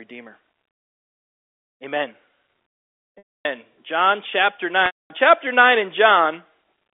redeemer. Amen. Amen. John chapter 9. chapter 9 in John